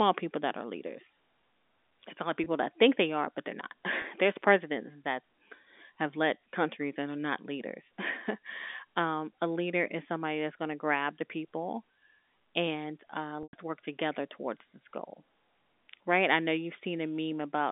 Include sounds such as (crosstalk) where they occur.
people that are leaders. It's a lot of people that think they are, but they're not. (laughs) There's presidents that have led countries and are not leaders. (laughs) um, a leader is somebody that's going to grab the people and uh, let's work together towards this goal. Right? I know you've seen a meme about